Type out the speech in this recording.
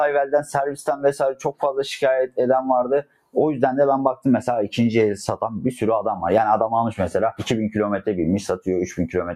Skywell'den servisten vesaire çok fazla şikayet eden vardı. O yüzden de ben baktım mesela ikinci el satan bir sürü adam var. Yani adam almış mesela 2000 kilometre binmiş satıyor, 3000 kilometre